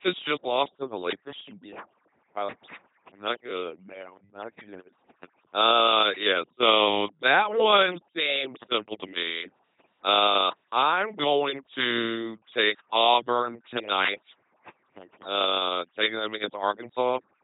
just lost to the Lakers. Mm, yeah, by like ten. Not good. No, not good. Uh, yeah. So that one seems simple to me. Uh, I'm going to take Auburn tonight. Uh, taking them against Arkansas